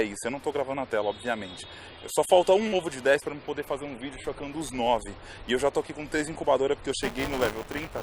eu não tô gravando na tela, obviamente. Só falta um ovo de 10 para eu poder fazer um vídeo chocando os 9. E eu já tô aqui com 3 incubadoras porque eu cheguei no level 30,